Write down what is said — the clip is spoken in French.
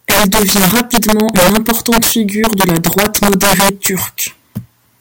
Elle devient rapidement une importante figure de la droite modérée turque.